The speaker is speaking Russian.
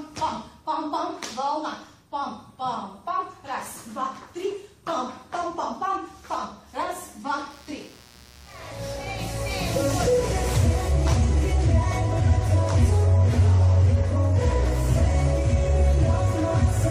пам-пам. Пам-пам. Волна. Пам-пам-пам. Раз, два, три. Пам-пам-пам-пам.